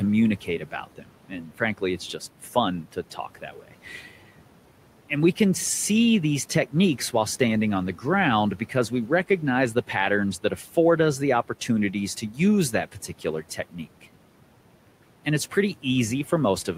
communicate about them, and frankly, it's just fun to talk that way. And we can see these techniques while standing on the ground because we recognize the patterns that afford us the opportunities to use that particular technique. And it's pretty easy for most of